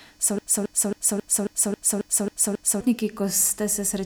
So športniki, ko ste se